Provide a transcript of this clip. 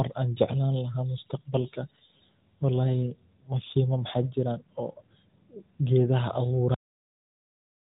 jacelani lahay mustaqbalka walhi mashimo maxa jiran gadaha awurayan